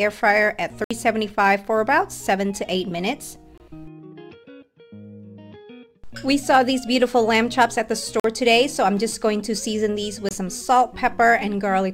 air fryer at 375 for about seven to eight minutes. We saw these beautiful lamb chops at the store today, so I'm just going to season these with some salt, pepper, and garlic